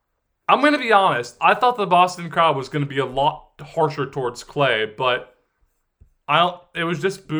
I'm gonna be honest. I thought the Boston crowd was gonna be a lot harsher towards Klay, but I don't. it was just